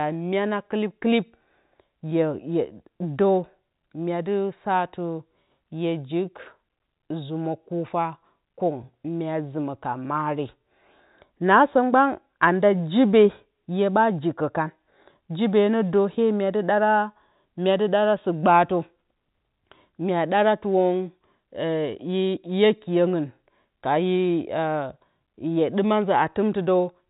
myana kɨlipkɨlip dǝ myadɨ saatɨ hye jik zumǝ kufa kung mye zɨmǝ ka mare nasǝ mgban nanda jibe hye jikǝkan jibe nǝdǝ ee myadɨ ɗara myadɨ ɗara sɨ gbaatǝ mye ɗaratɨwǝn yi yǝkiyǝngɨn hye ɗima nzǝ atɨmtɨdǝw